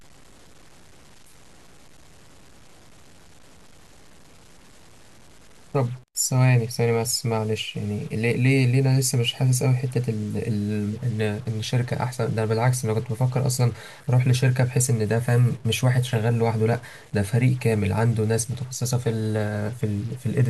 طب ثواني ثواني بس معلش يعني ليه ليه ليه انا لسه مش حاسس قوي حته ال... ال... ان ان شركه احسن ده أنا بالعكس انا كنت بفكر اصلا اروح لشركه بحيث ان ده فاهم مش واحد شغال لوحده لا ده فريق كامل عنده ناس متخصصه في ال... في ال... في الايديتنج